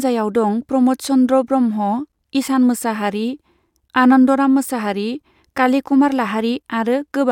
हानजायाव दं प्रमद चन्द्र ब्रह्मा ईसान मोसाहारी आनन्दराम मोसाहारी काली कुमार लाहारी आरो गोबां.